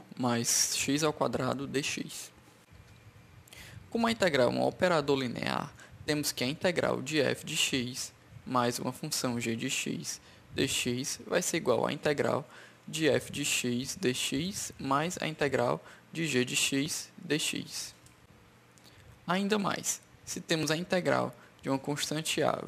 mais x ao quadrado dx. Como a integral é um operador linear, temos que a integral de f de x mais uma função g de x dx vai ser igual à integral de f de x dx mais a integral de g de x dx. Ainda mais, se temos a integral de uma constante a